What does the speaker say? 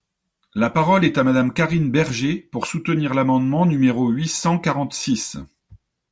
La parole est à Madame Karine Berger, pour soutenir l’amendement numéro huit cent quarante-six.